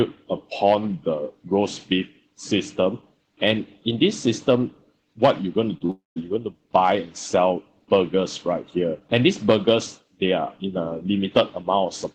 built upon the roast beef system. And in this system, what you're going to do you're going to buy and sell burgers right here. And these burgers, they are in a limited amount of